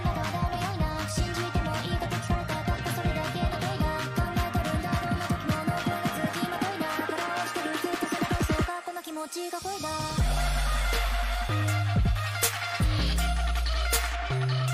だがダメよいな信じてもいいかと聞かれたたったそれだけの問いが考えてるんだどんな時も残らず今といなからしてるずっとそれこそ過去の気持ちが濃いな Thank you.